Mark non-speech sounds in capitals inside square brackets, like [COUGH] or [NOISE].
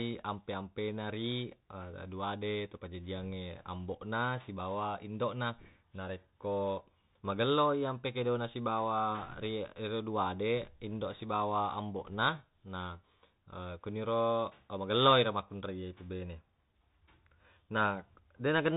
ampe-ampe na ri [HESITATION] duade to pajajingnge ambokna sibawa indokna, narekko magelloi ampe kedona sibawa ri ero duade indok sibawa ambokna na [HESITATION] kuniro magello ero makkunreiye ipubene. na deq